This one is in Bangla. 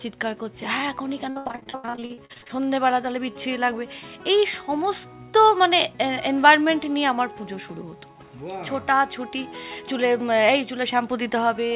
চিৎকার করছে হ্যাঁ এখনই কেন পাটটা ভাঙলি সন্ধেবেলা তাহলে বিচ্ছিরি লাগবে এই সমস্ত মানে এনভায়রনমেন্ট নিয়ে আমার পুজো শুরু হতো ছোটা ছুটি চুলে এই চুলে শ্যাম্পু দিতে হবে